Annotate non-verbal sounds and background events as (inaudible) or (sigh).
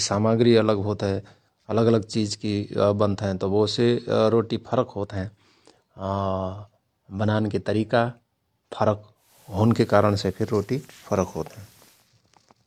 समाग्री अलग होत हय अलग अलग चिझकि बन्तहयं त बोसे रोटी फरक होतहयं (hesitation) बनानके तरिका फरक होन के कारणसे फिर रोटी फरक होतहयं ।